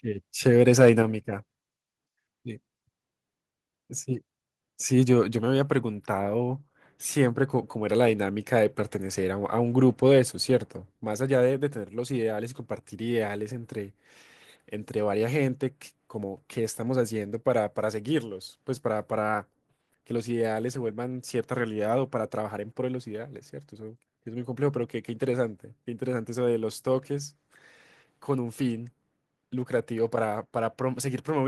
qué chévere esa dinámica. Sí, sí, sí, yo, yo me había preguntado siempre co- cómo era la dinámica de pertenecer a un, a un grupo de eso, ¿cierto? Más allá de, de tener los ideales y compartir ideales entre, entre varias gente, que- como qué estamos haciendo para, para seguirlos, pues para, para que los ideales se vuelvan cierta realidad o para trabajar en pro de los ideales, ¿cierto? Eso es muy complejo, pero qué, qué interesante, qué interesante eso de los toques con un fin lucrativo para, para prom- seguir promoviendo